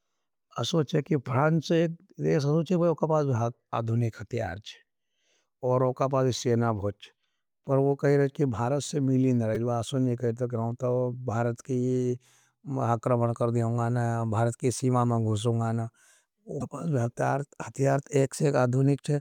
असोच है कि फ्रांस से एक रेश असोच है। कि वो अपका पास अधुनिक अथियार है, और वो अपका पास सेना भोच है। पर वो कही रहे है कि भारत से मिली नहीं रहे। वो असोच नहीं कहता कि वो भारत की महाक्रमण कर दियोंगाना। भारत की सीमा में गुशों कि